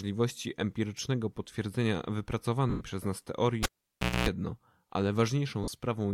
możliwości empirycznego potwierdzenia wypracowanej przez nas teorii jedno, ale ważniejszą sprawą